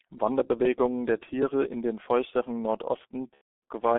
Wanderbewegungen der Tiere in den feuchteren Nordosten,